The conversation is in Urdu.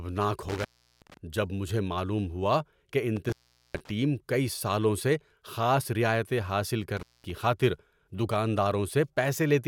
غضبناک جب مجھے معلوم ہوا کہ ٹیم کئی سالوں سے خاص رعایتیں حاصل خاطر دکانداروں سے پیسے لیتی